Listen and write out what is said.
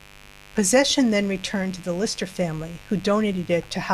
Possession then returned to the Lister family, who donated it to